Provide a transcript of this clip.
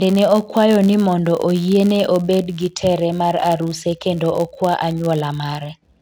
ne okwayo ni mondo oyiene obed gi tere mar aruse kendo okwa anywola mare